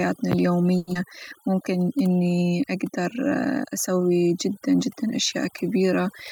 بحياتنا اليومية، ممكن إني أقدر أسوي جدًا جدًا أشياء كبيرة